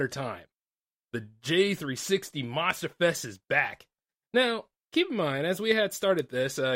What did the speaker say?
time. The J360 Monster Fest is back. Now, keep in mind, as we had started this a